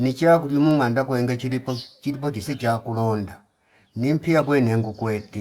nicha kulim manda kwenge chilipo, chilipo chisi chakulonda nimpia kwene ngukweti